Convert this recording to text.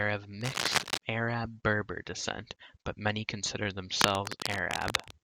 are of mixed Arab-Berber descent, but many consider themselves Arab.